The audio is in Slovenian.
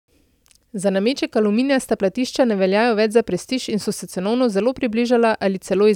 Za nameček aluminijasta platišča ne veljajo več za prestiž in so se cenovno zelo približala ali celo